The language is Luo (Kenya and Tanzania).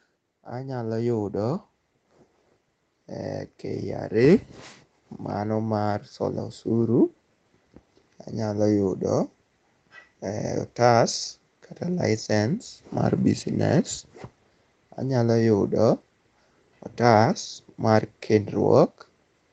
.Anyalo yudo KRA mano mar solo osuru anyalo yudo otas kata license mar business. Anyalo yudo otas mar kendruok